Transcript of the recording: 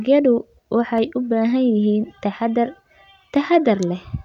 Dalagyadu waxay u baahan yihiin taxadar taxaddar leh.